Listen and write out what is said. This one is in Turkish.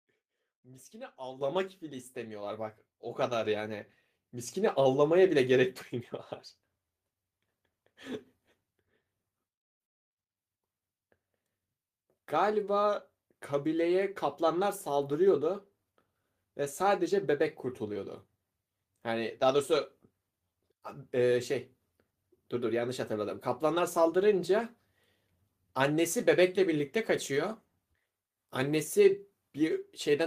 Miskini avlamak bile istemiyorlar bak. O kadar yani. Miskini avlamaya bile gerek duymuyorlar. Galiba kabileye kaplanlar saldırıyordu ve sadece bebek kurtuluyordu. Yani daha doğrusu e, şey Dur dur yanlış hatırladım. Kaplanlar saldırınca annesi bebekle birlikte kaçıyor. Annesi bir şeyden